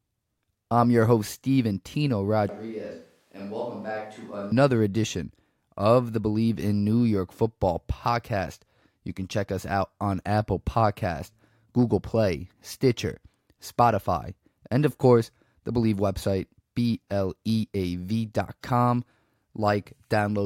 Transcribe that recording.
I'm your host, Steven Tino Rodriguez, and welcome back to another edition of the Believe in New York Football podcast. You can check us out on Apple Podcast, Google Play, Stitcher, Spotify, and of course, the Believe website, BLEAV.com. Like, download,